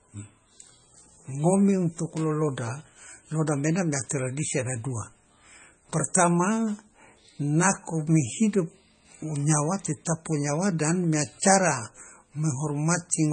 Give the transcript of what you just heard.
Ngomi untuk loloda loloda maena mia tradisi ada dua pertama nako mi hidup nyawa atetap o nyawa dan mia cara menghormati